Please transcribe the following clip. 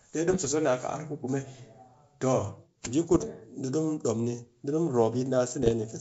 Deh dɨ mu so soni a kɨ ar ku kume, toh mbi so ni ku dee di mu ɗom ni, dee dɨ mu ropp yit ni a sɨse dee ni, ka